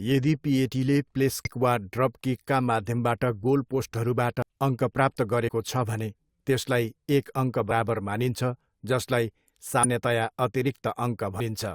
यदि पिएटीले place kick वा ड्रप किकका माध्यमबाट गोल पोस्टहरूबाट अङ्क प्राप्त गरेको छ भने, त्यसलाई एक अङ्क बराबर मानिन्छ जसलाई सामान्यतया अतिरिक्त अङ्क भनिन्छ।